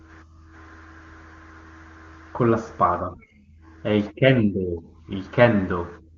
Con la spada. È il kendo, il kendo.